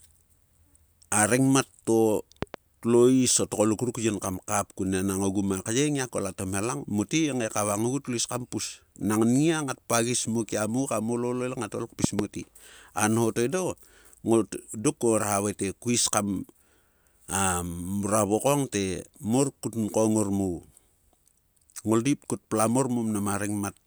rengmat to tlois o tgoluk ruk yin kam kap kun enang ogu ma kyei kavang ogu. kol ato mhelang mote he ngae kavang ogu. tlo is kam pis. Nang nngia ngat ol kpis mote. Anho to edo dok ngora havae te kais kam mrua vokong te. mor kut nkong ngor mo. Ngol deep tkut plam mor mo mnam rengmat